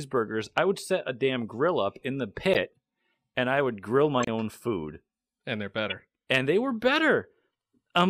cheeseburgers. I would set a damn grill up in the pit and I would grill my own food. And they're better. And they were better. Um